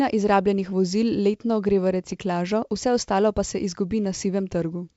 izrabljenih vozil letno gre v reciklažo, vse ostalo pa se izgubi na sivem trgu.